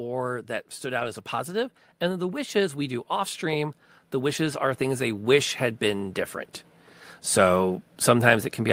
or that stood out as a positive. And then the wishes we do off stream. The wishes are things they wish had been different. So sometimes it can be, I wish